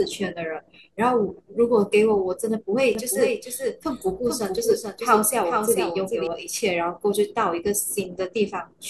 圈的人，然后我如果给我，我真的不会就是奋不顾身，就是抛下我自己拥有的一切，然后过去到一个新的地方